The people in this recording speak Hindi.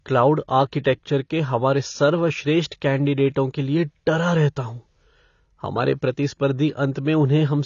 क्लाउड आर्किटेक्चर के हमारे सर्वश्रेष्ठ कैंडिडेटों के लिए डरा रहता हूँ। हमारे प्रतिस्पर्धी अंत में उन्हें हम